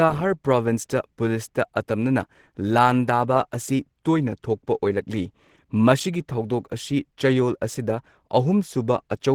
ꯄ꯭ꯔꯣꯚꯤꯟꯁꯇ ꯄꯨꯂꯤꯁꯇ ꯑꯇꯝꯅꯅ ꯂꯥꯟꯗꯥꯕ ꯑꯁꯤ ꯇꯣꯏꯅ ꯊꯣꯛꯄ ꯑꯣꯏꯔꯛꯂꯤ ꯃꯁꯤꯒꯤ ꯊꯧꯗꯣꯛ ꯑꯁꯤ ꯆꯌꯣꯜ ꯑꯁꯤꯗ ꯑꯍꯨꯝꯁꯨꯕ ꯑꯆꯧꯕ